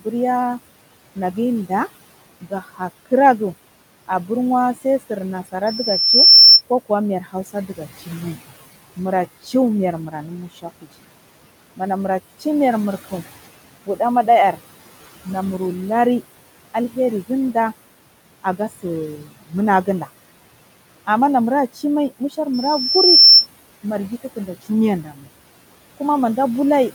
burya nagirda ga har kirigu aburwa tsan birnasara diya ci ko kuwa mar hausa cligie mai muni cimairmu am mucha ar mushaa mamula cimal rurk wudamada or nanulauriall henginda agatsu munagu gumds smmd nsnurs eimsi murs guri man gik kindscibamai muma meda bu layi